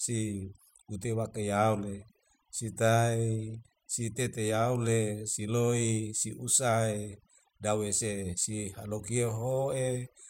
si kute waka ya aule sitae sitete yaule siloi si usa he dawese si halokia ho'e